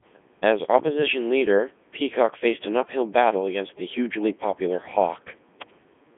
As Opposition Leader, Peacock faced an uphill battle against the hugely popular Hawke.